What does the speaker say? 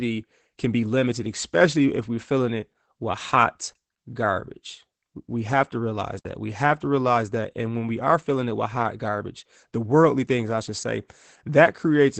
can be limited, especially if we're filling it with hot garbage. We have to realize that. We have to realize that. And when we are filling it with hot garbage, the worldly things, I should say, that creates